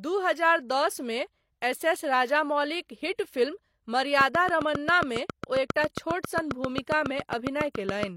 दू हजार दस मे एस. एस. राजामौलीक हिट फिल्म 'मर्यादा रमन्ना'मे ओ एकटा छोटसन भूमिकामे अभिनय कयलनि।